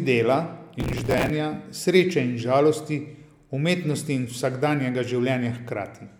dela in ždenja, sreče in žalosti, umetnosti in vsakdanjega življenja hkrati.